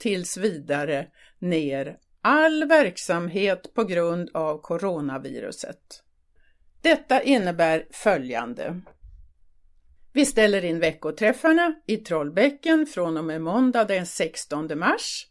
tills vidare ner all verksamhet på grund av coronaviruset. Detta innebär följande. Vi ställer in veckoträffarna i Trollbäcken från och med måndag den 16 mars